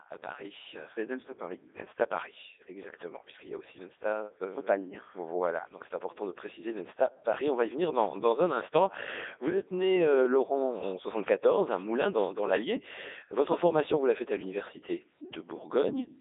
à Paris. L'Insta Paris. L'Insta Paris, exactement, puisqu'il y a aussi l'Insta euh, Bretagne. Voilà, donc c'est important de préciser l'Insta Paris. On va y venir dans, un instant. Vous êtes né, euh, Laurent, en 74, à Moulins, dans, l'Allier. Votre formation, vous la faites à l'université de Bourgogne,